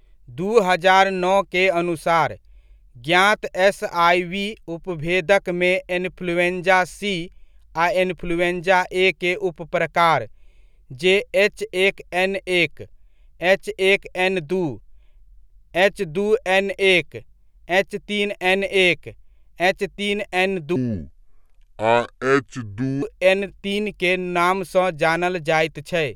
दू हजार नओ के अनुसार, ज्ञात एसआइवी उपभेदकमे इन्फ्लूएंजा सी आ इन्फ्लूएंजा ए के उपप्रकार जे एच एक एन एक, एच एक एन दू, एच दू एन एक, एच तीन एन एक, एच तीन एन दू ,आ एच दू एन तीन के नामसँ जानल जायत छै,